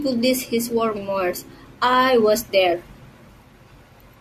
published his war memoirs, "I Was There".